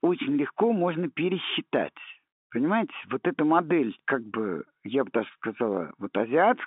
очень легко можно пересчитать. Понимаете, вот эта модель, как бы, я бы даже сказала, вот азиатская